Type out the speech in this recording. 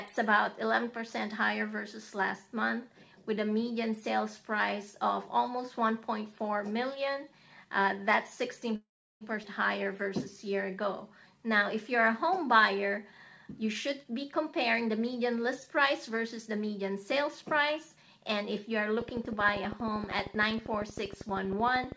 about 11% higher versus last month with a median sales price of almost 1.4 million. Uh, that's 16% higher versus year ago. Now, if you're a home buyer, you should be comparing the median list price versus the median sales price. And if you are looking to buy a home at 94611,